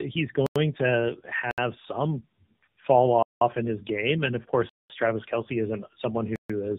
he's going to have some fall off in his game. And of course, Travis Kelce isn't someone who has